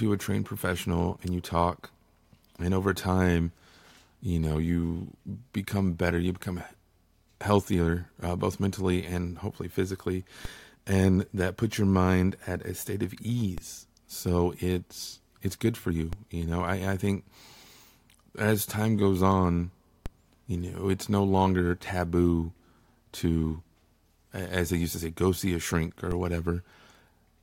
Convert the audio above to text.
to a trained professional and you talk, and over time, you know, you become better. You become healthier, uh, both mentally and hopefully physically, and that puts your mind at a state of ease. So it's it's good for you. You know, I, I think as time goes on, you know, it's no longer taboo to, as they used to say, go see a shrink or whatever.